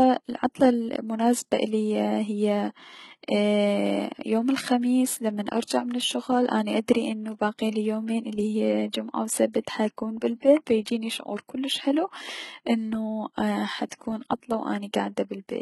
العطلة المناسبة اليا هي ايي- يوم الخميس لمن ارجع من الشغل و اني ادري انو باقيلي يومين الي هي جمعة و سبت حكون بالبيت فيجيلي شعور كلس حلو انو حكون عطلة و حكون كاعدة بلبيت.